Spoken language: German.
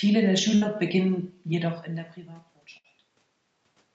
Viele der Schüler beginnen jedoch in der Privatwirtschaft.